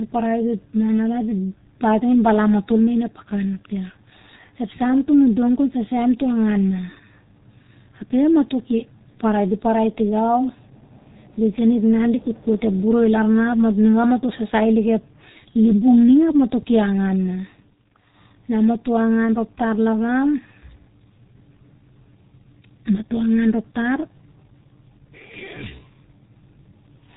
dit parai, dit inan larna di parai ting an balam matol main ep pakan pirak, ep sa amto mon dom kon sasai amto angan ma, ape mato ki parai di parai tigau dit sen dit inan di kotkot ep boroi larna. ap niga mato sasai lik ep libung ning ap mato ki angan ma, na mato angan rop tar larna, mato